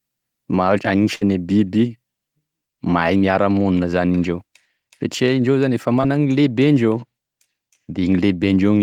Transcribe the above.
mah- agnisan'e biby mahay miharamonina zany indreo satria indreo zany efa managny i lehibendreo de igny lehibendreo igny